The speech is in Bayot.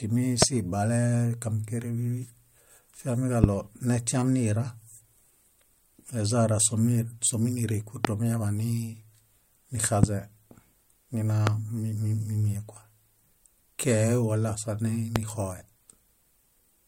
timisibale, kamukere bíḃi afiamiġaɭo netiam nira, ezara sómini sóminirikuto miñaḃanii nixaźẽe, nina mí- mí- mímie kua, kee walasa nixoe.